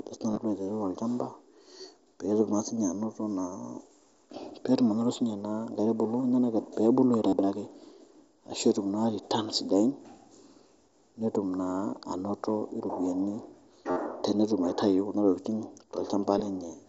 eiwang' te lchamba peetum anoto si ninye naa oitubulu peebulu aitobiraki asho peetum returns sidain, netun naa anoto ropiani tenetum naa aitayu kuna tokitini naa te ale chamba lenye